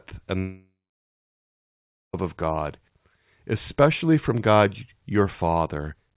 and love of God, especially from God your Father